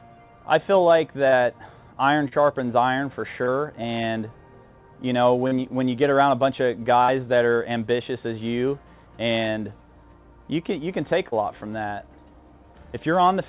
I feel like that iron sharpens iron for sure. And you know, when you, when you get around a bunch of guys that are ambitious as you, and you can you can take a lot from that. If you're on the